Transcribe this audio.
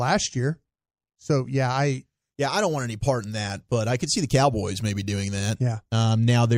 last year. So yeah, I yeah I don't want any part in that, but I could see the Cowboys maybe doing that. Yeah. Um, now